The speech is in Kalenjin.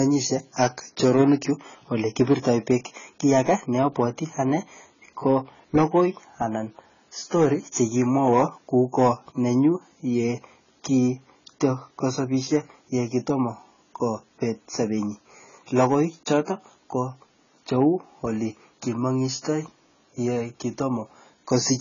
kikimenyishei ak choronok chuk ole kipirtoi beek. Kiy aga ne abwoti anee, ko logoi anan story che kimwaiwo kogo nenyu yekitoko sabisie ye kitomo kobet sobet nyi. Logoi chotok ko cheu ye kimengistoi ye kitomo